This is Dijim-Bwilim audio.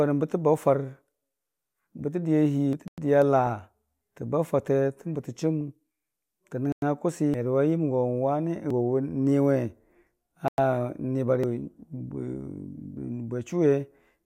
barəm bətə baʊ far bətə diya hii bətə diya laa təbaʊ fate tən bətə chʊwʊm tə nəngnga kʊsi merəwa yəm go niwe n'nibari bwe dʊwi we